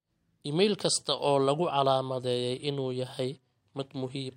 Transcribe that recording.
iimayl kasta oo lagu calaamadeeyay inuu yahay mid muhiim